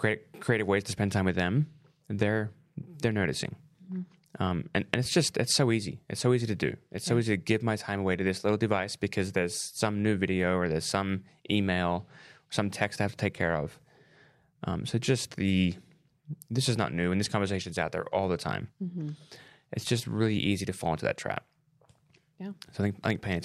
creative, creative ways to spend time with them, they're they're noticing. Mm-hmm. Um, and, and it's just it's so easy. It's so easy to do. It's yeah. so easy to give my time away to this little device because there's some new video or there's some email, some text I have to take care of. Um, so just the this is not new and this conversation is out there all the time. Mm-hmm. It's just really easy to fall into that trap. Yeah. So I think, I think paying